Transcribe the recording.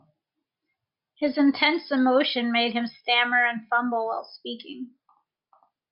His intense emotion made him stammer and fumble while speaking.